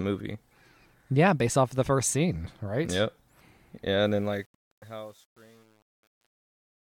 movie. Yeah, based off of the first scene, right? Yep. Yeah, and then like how Scream the 1996